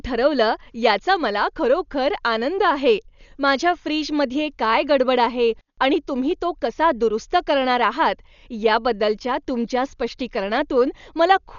ठरवलं याचा मला खरोखर आनंद आहे, माझ्या फ्रीजमध्ये काय गडबड आहे आणि तुम्ही तो कसा दुरुस्त करणार आहात याबद्दलच्या तुमच्या स्पष्टीकरणातून मला